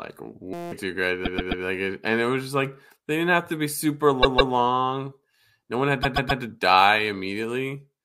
like way too good. Like, it, and it was just like they didn't have to be super long. No one had to die immediately.